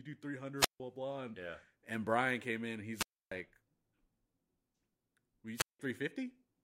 do 300, blah, blah. And, yeah. And Brian came in. He's like, Will you 350?